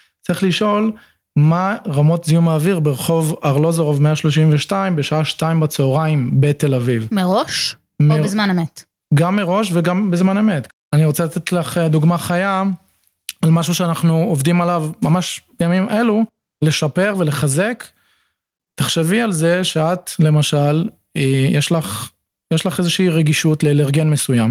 צריך לשאול מה רמות זיהום האוויר ברחוב ארלוזורוב 132 בשעה 2 בצהריים בתל אביב. מראש? מ... או בזמן אמת? גם מראש וגם בזמן אמת. אני רוצה לתת לך אה, דוגמה חיה על משהו שאנחנו עובדים עליו ממש בימים אלו, לשפר ולחזק. תחשבי על זה שאת, למשל, אה, יש לך, יש לך איזושהי רגישות לאלרגן מסוים,